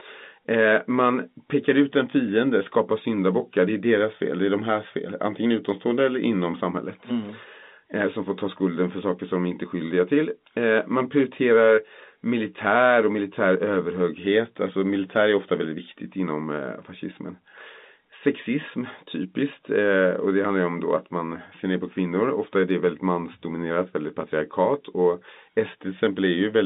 Eh, man pekar ut en fiende, skapar syndabockar. Det är deras fel, det är de här fel. Antingen utomstående eller inom samhället. Mm. Eh, som får ta skulden för saker som de inte är skyldiga till. Eh, man prioriterar militär och militär överhöghet. Alltså militär är ofta väldigt viktigt inom eh, fascismen. Sexism, typiskt. Eh, och det handlar ju om då att man ser ner på kvinnor. Ofta är det väldigt mansdominerat, väldigt patriarkat. Och SD till exempel är ju väldigt